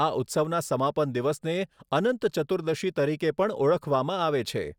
આ ઉત્સવના સમાપન દિવસને અનંત ચતુર્દશી તરીકે પણ ઓળખવામાં આવે છે.